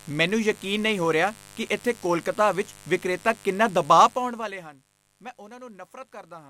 ਮੈਨੂੰ ਯਕੀਨ ਨਹੀਂ ਹੋ ਰਿਹਾ ਕਿ ਇੱਥੇ ਕੋਲਕਾਤਾ ਵਿੱਚ ਵਿਕਰੇਤਾ ਕਿੰਨਾ ਦਬਾਅ ਪਾਉਣ ਵਾਲੇ ਹਨ। ਮੈਂ ਉਹਨਾਂ ਨੂੰ ਨਫ਼ਰਤ ਕਰਦਾ ਹਾਂ।